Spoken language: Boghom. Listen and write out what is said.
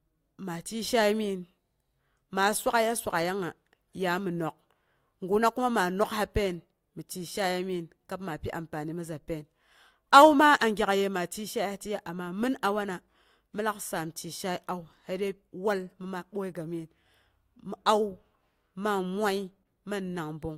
ma tiei shaai mɨin, ma swak'aiya swak'aiyangaga ya mi nok. Guna kuma ma nokha pain, mi tiei shaaiya miin kab ma pi ampani mi za pain. Auma a gyak yəi ma tiəi shayas tieiya amma mɨn, a wana min lak saam tiəi shaai au sai dəi wal mi ma boiga miin, au man mwai man nangbung